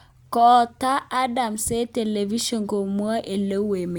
Kotaak Adams eng television komwae oleu emet